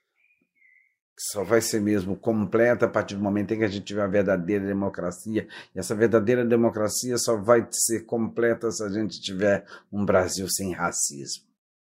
só vai ser mesmo completa a partir do momento em que a gente tiver a verdadeira democracia. E essa verdadeira democracia só vai ser completa se a gente tiver um Brasil sem racismo.